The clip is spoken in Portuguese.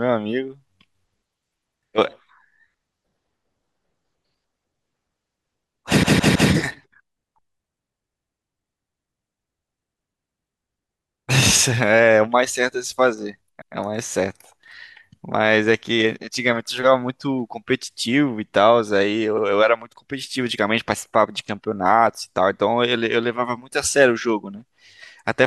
meu amigo, eu- é o mais certo a se fazer. É o mais certo. Mas é que antigamente eu jogava muito competitivo e tal, aí eu, eu era muito competitivo antigamente, participava de campeonatos e tal, então eu, le- eu levava muito a sério o jogo, né? Até